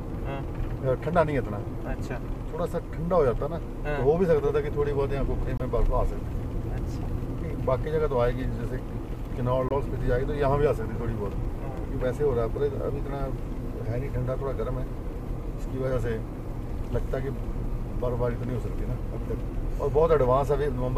हाँ। ठंडा नहीं इतना अच्छा थोड़ा सा ठंडा हो जाता ना तो हाँ। हो भी सकता था कि थोड़ी बहुत यहाँ कुफरी में बर्फ आ सकती अच्छा बाकी जगह तो आएगी जैसे किनार लॉ स्पीति जाएगी तो यहाँ भी आ सकती थोड़ी बहुत हाँ। क्योंकि वैसे हो रहा है पर अभी इतना है नहीं ठंडा थोड़ा गर्म है इसकी वजह से लगता है कि बर्फबारी तो नहीं हो सकती ना अब तक और बहुत एडवांस अभी नवंबर